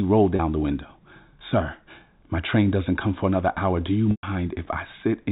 rolled down the window. Sir, my train doesn't come for another hour. Do you mind if I sit in